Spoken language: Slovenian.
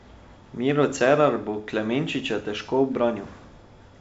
Miro Cerar bo Klemenčiča težko ubranil.